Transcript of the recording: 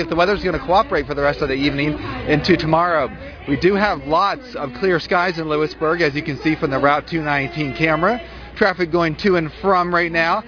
if the weather's going to cooperate for the rest of the evening into tomorrow. We do have lots of clear skies in Lewisburg, as you can see from the Route 219 camera traffic going to and from right now.